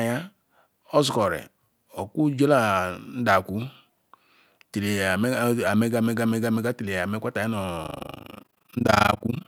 anua ozikorori okwyjola ndah ikwu ayi mekwahia yani ndah iku